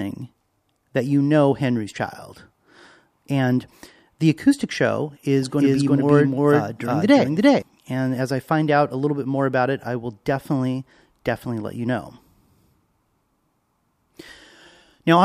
that you know Henry's Child. And the acoustic show is going to be more uh, during the day. And as I find out a little bit more about it, I will definitely, definitely let you know. Now, on